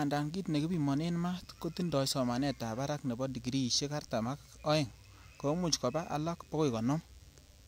kit nekipimonen maat kotindoi somanetab barak nebo dikriisiek artam ak oeng, komuch koba alak bokoi konoom.